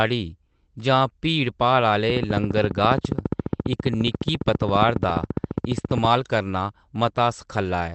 खाड़ी जां भीड़भाड़ आह्‌ले लंगरगाह च इक निक्की पतवार दा इस्तेमाल करना मता सखल्ला ऐ